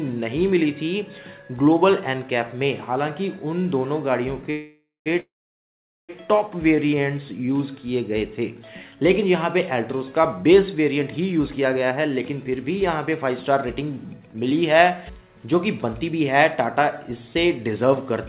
नहीं मिली थी global N cap में हालांकि उन दोनों गाड़ियों के टॉप वेरिएंट्स यूज़ किए गए थे लेकिन यहाँ पे एल्ट्रोस का बेस वेरिएंट ही यूज़ किया गया है लेकिन फिर भी यहाँ पे फाइव स्टार रेटिंग मिली है जो कि बनती भी है टाटा इससे डिज़र्व करता